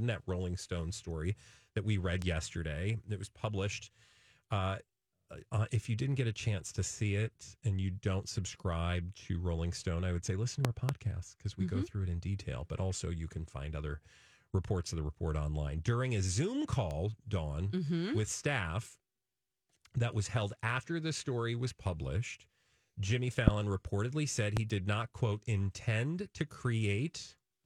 in that Rolling Stone story that we read yesterday. It was published. Uh, uh, if you didn't get a chance to see it and you don't subscribe to Rolling Stone, I would say listen to our podcast because we mm-hmm. go through it in detail, but also you can find other reports of the report online. During a Zoom call, Dawn, mm-hmm. with staff that was held after the story was published, Jimmy Fallon reportedly said he did not, quote, intend to create,